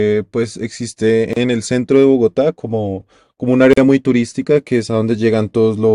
pues existe en el centro de Bogotá como, como un área muy turística que es a donde llegan todos